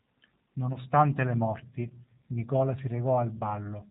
Nonostante le morti, Nicola si recò al ballo